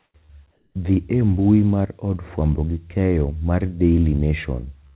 Dhi embui mar od fwambo gi keyo mar daily nation